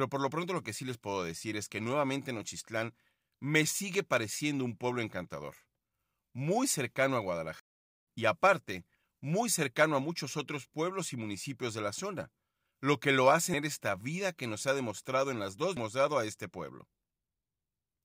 por lo pronto lo que sí les puedo decir es que nuevamente Nochistlán me sigue pareciendo un pueblo encantador, muy cercano a Guadalajara y aparte, muy cercano a muchos otros pueblos y municipios de la zona, lo que lo hacen tener esta vida que nos ha demostrado en las dos hemos dado a este pueblo.